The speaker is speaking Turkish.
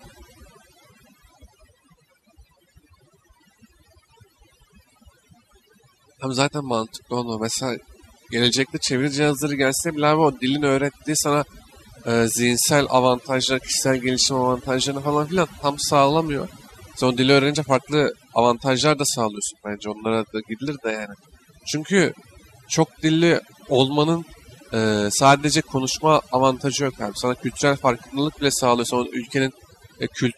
Hem zaten mantıklı onu. Mesela gelecekte çeviri cihazları gelse bile abi o dilin öğrettiği sana e, zihinsel avantajlar, kişisel gelişim avantajlarını falan filan tam sağlamıyor. Sen o dili öğrenince farklı avantajlar da sağlıyorsun bence. Onlara da gidilir de yani. Çünkü çok dilli olmanın e, sadece konuşma avantajı yok abi. Sana kültürel farkındalık bile sağlıyor. Sonra ülkenin e, kültürünü,